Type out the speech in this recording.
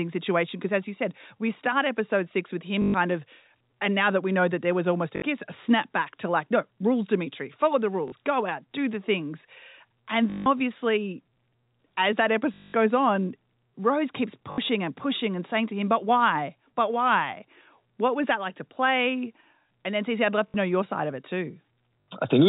situation. Because as you said, we start episode six with him kind of, and now that we know that there was almost kiss, a snap back to like, no, rules, Dimitri, follow the rules, go out, do the things. And obviously, as that episode goes on, Rose keeps pushing and pushing and saying to him, but why? But why? What was that like to play? And then Sisi, I'd love know your side of it too. I think it